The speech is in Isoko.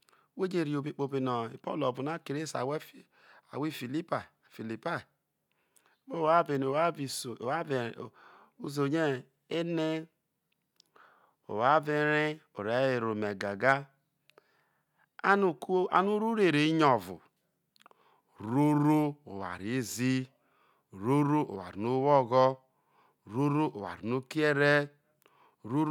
whe je rolbe kpobe no̱ pol ovo na kere se uhwo efi fikipai owo avo ene owo avo isoi uzou rie ene owo avo eree o re we̱re̱ ome gaga ano uku oro urere imovo roro oware ezi, roro oware no̱ o wo o̱gho̱, roro oware no̱ o̱ viere roro